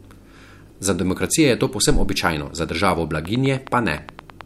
Za demokracije je to povsem običajno, za državo blaginje pa ne.